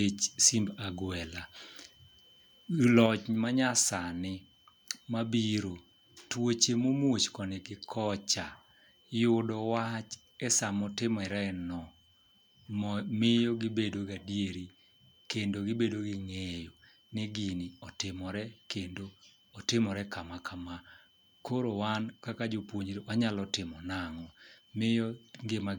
simb agwela. Loch manyasani mabiro, tuoche momuoch koni kod kocha yudo wach e sama otimoreno miyo gi bedo gi adieri kendo gi bedo gi ng'eyo ni gini otimore kendo otimore kama kama kama. Koro wan kaka jopuonjre wanyalo timo nang'o miyo ngimagi